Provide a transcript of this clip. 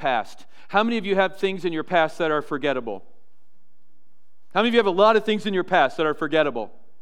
past. How many of you have things in your past that are forgettable? How many of you have a lot of things in your past that are forgettable?